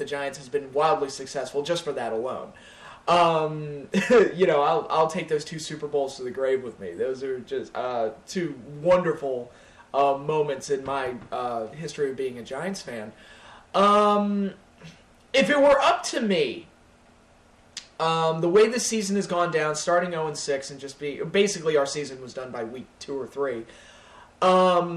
Giants has been wildly successful just for that alone. Um, you know, I'll, I'll take those two Super Bowls to the grave with me. Those are just uh, two wonderful uh, moments in my uh, history of being a Giants fan. Um, if it were up to me, um, the way this season has gone down, starting 0 6 and just be basically our season was done by week two or three. Um,